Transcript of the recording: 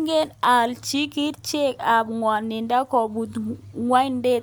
alji krichek ab ngwonindo komuch kwemndot